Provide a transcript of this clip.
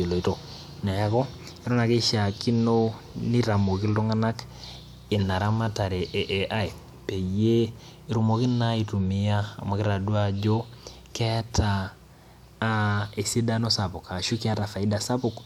otayioloto, neaku etan ake ishaakino nitamoki ltunganak inaramatare e AI peyieu etumokini na aitumia amu kitadua ajo keeta a esidanosapuk ashu keeta faida sapuk